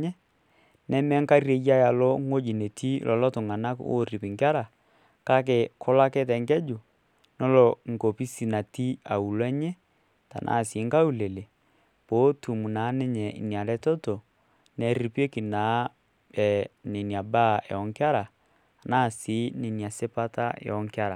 enye nemenkari eyiaya alo ewueji netii lelo oorip inkera kake kelo ake te nkeju nelo enkopisi natii auluo enye tenaa sii nkaulele pootum naa ninye ina retoto naripieki naa nkera tenaa esipata oonkera.